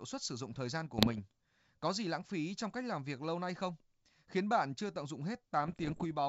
suất sử dụng thời gian của mình. Có gì lãng phí trong cách làm việc lâu nay không? Khiến bạn chưa tận dụng hết 8 tiếng quý báu